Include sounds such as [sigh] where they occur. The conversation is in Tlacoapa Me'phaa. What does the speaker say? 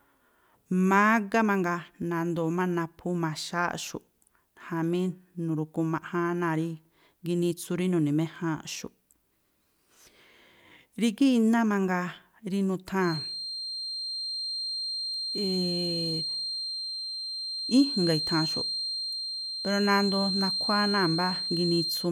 Mágá mangaa, nandoo má naphú maxááꞌxu̱ꞌ jamí nu̱ru̱kumaꞌjáán náa̱ rí ginitsu rí nu̱ni̱méjáánꞌxu̱ꞌ. Rígá iná mangaa rí nutháa̱n [hesitation] íjnga̱ i̱tha̱an xúꞌ, pero nandoo nakhuáá náa̱ mbá ginitsu